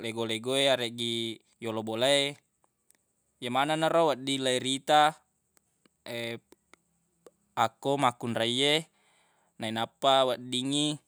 lego-lego e areggi yolo bola e ye manenna ro wedding leirita akko makkunreiye nainappa weddingngi